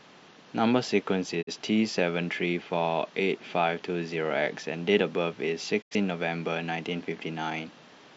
Number Sequence is T seven three four eight five two zero X and date of birth is sixteen November nineteen fifty nine